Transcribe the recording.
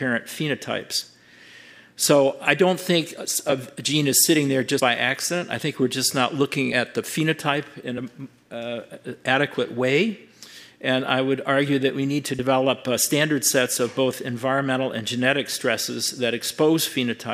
apparent phenotypes. So I don't think a gene is sitting there just by accident. I think we're just not looking at the phenotype in an uh, adequate way. And I would argue that we need to develop uh, standard sets of both environmental and genetic stresses that expose phenotypes